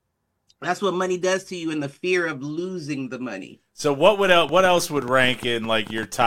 That's what money does to you, and the fear of losing the money. So, what would el- what else would rank in like your top